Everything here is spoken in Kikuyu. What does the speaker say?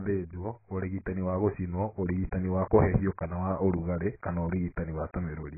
gũthĩnjwo, ũrigitani wa gũcinwo, ũrigitani wa kũhehio kana wa ũrugarĩ kana ũrigitani wa tũmĩrũri.